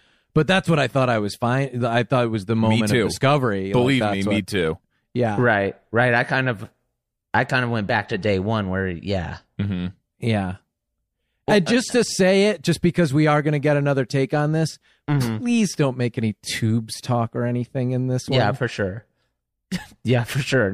but that's what i thought i was fine i thought it was the moment of discovery believe like, me what, me too yeah right right i kind of i kind of went back to day one where yeah mm-hmm. yeah well, and just uh, to say it, just because we are going to get another take on this, mm-hmm. please don't make any tubes talk or anything in this one. Yeah, for sure yeah, for sure.